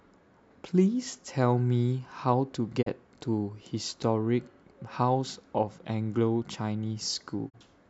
Please Tell Me How to get to Historic House of Anglo Chinese School